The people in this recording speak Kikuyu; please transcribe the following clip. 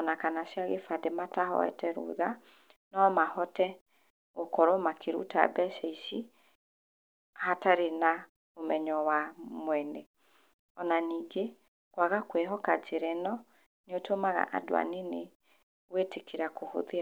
ona kana cia gĩbandĩ matahoete rũtha, no mahote gũkorwo makĩruta mbeca ici, hatarĩ na ũmenyo wa mwene. Ona ningĩ, kwaga kwĩhoka njĩra ĩno, nĩ ũtũmaga andũ anini gwĩtĩkĩra kũhũthĩra.